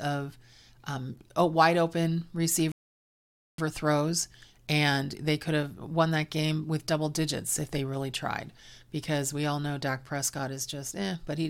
of um, oh, wide open receiver throws and they could have won that game with double digits if they really tried, because we all know Dak Prescott is just eh, but he